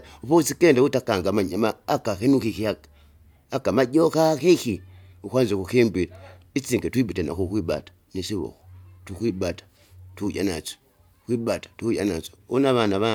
uvosikenda wita kangi amanyima aka kinukiki aka, aka majoka kiki? ukwanza ukukimbila isinge twibite nakukwibata nisivoko, tukwibata tuja nasyo kwibata tuja nasyo, une avana